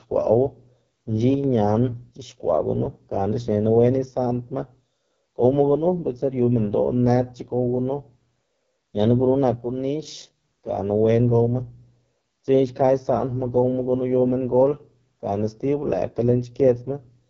c̲h̲ixkwaꞌwu nx̱iy ñan c̲h̲ixkwaꞌ gunu gana xnená wen isaꞌndma gowma gunu, bitser yu minndoꞌ nedc̲h̲a gow gunu ñana gunu nak guꞌn nix gana wen gowma, dzekna xka isaꞌndma gowma guꞌn uyow minngol gana stibu lëkga lën xkiedzma